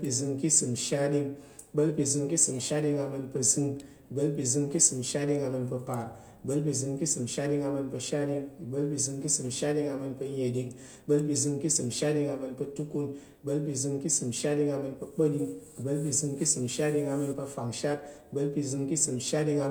ka̱ ìsəm shatɗing, ìgbá̱l ka̱ ìsəm shatɗing azəng, ìgbá̱l ka̱ ìsəm shatɗing apar, ìgbá̱l ka̱ ìsəm shatɗing ashaɗing, ìgbá̱l ka̱ ìsəm shatɗing annəɗing, ìgbá̱l ka̱ ìsəm shatɗing tukun, ìgbá̱l ka̱ ìsəm shatɗing akpa̱ɗing, ìgbá̱l ka̱ ìsəm shatɗing afangshat, ìgbá̱l ka̱ ìsəm shatɗing